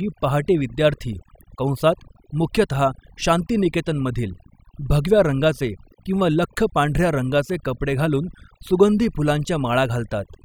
पहाटे विद्यार्थी कंसात मुख्यतः शांतीनिकेतनमधील भगव्या रंगाचे किंवा लख्ख पांढऱ्या रंगाचे कपडे घालून सुगंधी फुलांच्या माळा घालतात.